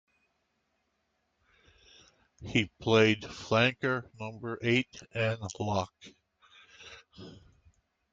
He played flanker, number eight and lock.